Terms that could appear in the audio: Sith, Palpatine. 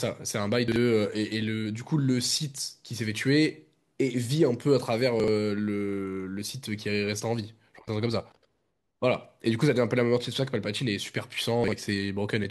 ça, c'est un bail de, euh, et, et le, du coup, le Sith qui s'est fait tuer et vit un peu à travers euh, le, le Sith qui reste en vie, genre, un truc comme ça. Voilà. Et du coup, ça devient un peu la même moitié de ça que Palpatine est super puissant et que c'est broken et